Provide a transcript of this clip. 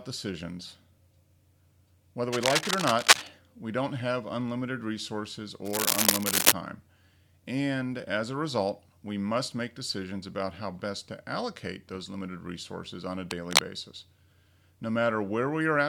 decisions. Whether we like it or not, we don't have unlimited resources or unlimited time. And as a result, we must make decisions about how best to allocate those limited resources on a daily basis. No matter where we are at